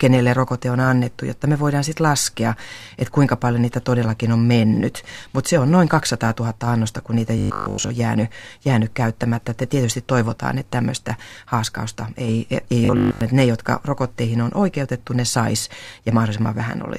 kenelle rokote on annettu, jotta me voidaan sitten laskea, että kuinka paljon niitä todellakin on mennyt. Mutta se on noin 200 000 annosta, kun niitä joka vuosi on jäänyt, jäänyt käyttämättä. Että tietysti toivotaan, että tämmöistä haaskausta ei, ei olisi, vaan että ne, jotka rokotteihin on oikeutettu, ne sais ja mahdollisimman vähän